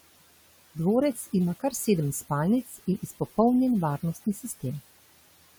Dvorec ima kar sedem spalnic in izpopolnjen varnostni sistem.